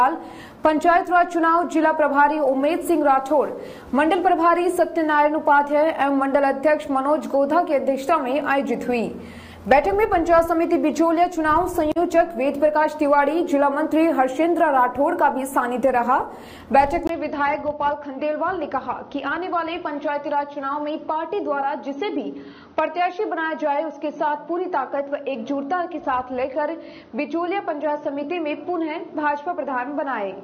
पंचायत राज चुनाव जिला प्रभारी उमेद सिंह राठौड़ मंडल प्रभारी सत्यनारायण उपाध्याय एवं मंडल अध्यक्ष मनोज गोधा की अध्यक्षता में आयोजित हुई बैठक में पंचायत समिति बिचौलिया चुनाव संयोजक वेद प्रकाश तिवारी जिला मंत्री हर्षेंद्र राठौड़ का भी सानिध्य रहा बैठक में विधायक गोपाल खंडेलवाल ने कहा कि आने वाले पंचायती राज चुनाव में पार्टी द्वारा जिसे भी प्रत्याशी बनाया जाए उसके साथ पूरी ताकत व एकजुटता के साथ लेकर बिचौलिया पंचायत समिति में पुनः भाजपा प्रधान बनाए